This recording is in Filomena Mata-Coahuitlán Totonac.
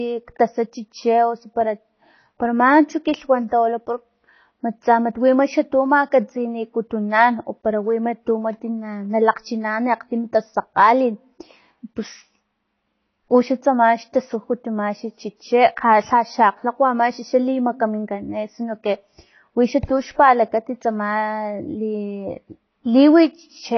tasan chichi osu para para manchu kilhwantawila por mat tsa wi tu makatsikutunan o para wi tu mat tu na katskutunan o para wi tu mat tu na lakgchinan akgtim tasakgalit pus uxan tsamalh xtaskujut max chichi- chi lhaxa aklakgwa max xa li makaminkani sino que wixa tuxpalakat tsamalhi li- liwi chichi.